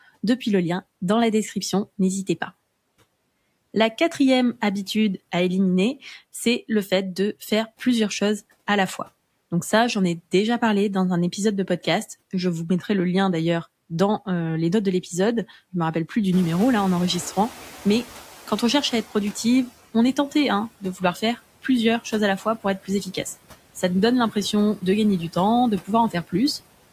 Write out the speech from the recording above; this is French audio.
depuis le lien dans la description, n'hésitez pas. La quatrième habitude à éliminer, c'est le fait de faire plusieurs choses à la fois. Donc ça, j'en ai déjà parlé dans un épisode de podcast. Je vous mettrai le lien d'ailleurs dans euh, les notes de l'épisode. Je ne me rappelle plus du numéro là en enregistrant, mais quand on cherche à être productive, on est tenté hein, de vouloir faire plusieurs choses à la fois pour être plus efficace. Ça nous donne l'impression de gagner du temps, de pouvoir en faire plus.